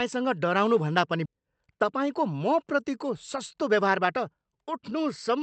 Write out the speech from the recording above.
तपाईँसँग डराउनुभन्दा पनि तपाईँको मप्रतिको सस्तो व्यवहारबाट उठ्नुसम्मको